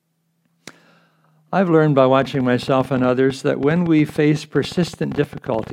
I've learned by watching myself and others that when we face persistent difficulties,